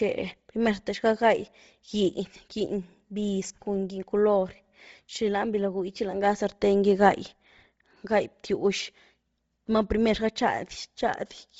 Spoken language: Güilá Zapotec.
primer'te xgaa gai gihín-gihín biz cun gihín culory, xi lan bilo gúi xi lan ga sartén gí gai-gai btíozh, uma primer'xa gai xi chady